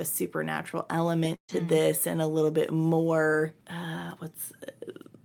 a supernatural element to mm. this and a little bit more, uh, what's